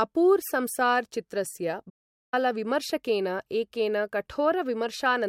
अपूर् संसार् चित्रस्य बङ्गालविमर्शकेन एकेन कठोर विमर्शानन्तरं,